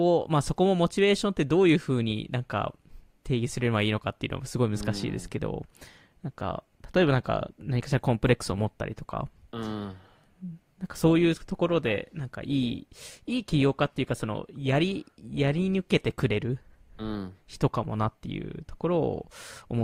を、まあ、そこもモチベーションってどういうふうになんか定義すればいいのかっていうのはすごい難しいですけど、うん、なんか例えばなんか何かしらコンプレックスを持ったりとか、うん、なんかそういうところでなんかいいいい起業家っていうかそのやりやり抜けてくれる人かもなっていうところを思